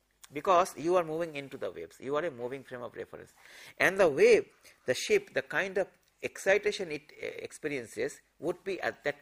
because you are moving into the waves. You are a moving frame of reference. And the wave, the ship, the kind of excitation it uh, experiences would be at that